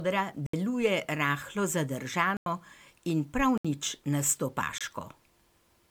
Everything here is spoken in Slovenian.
odra deluje rahlo zadržano in prav nič nastopaško.